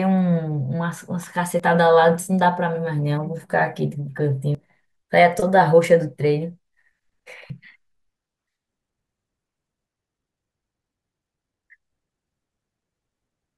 um, umas, umas cacetadas lá, disse, não dá pra mim mais não, vou ficar aqui no cantinho. Saia toda roxa do treino.